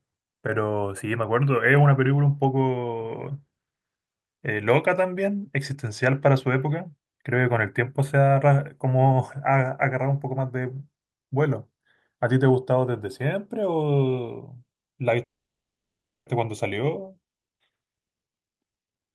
pero sí, me acuerdo, es una película un poco eh, loca también, existencial para su época. Creo que con el tiempo se ha ra- como ha agarrado un poco más de vuelo. ¿A ti te ha gustado desde siempre o la viste cuando salió?